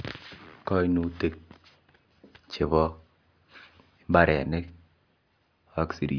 Koimutik chebo mbarenik ak